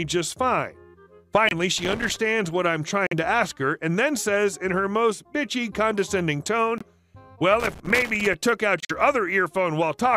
just fine. Finally, she understands what I'm trying to ask her and then says in her most bitchy, condescending tone, Well, if maybe you took out your other earphone while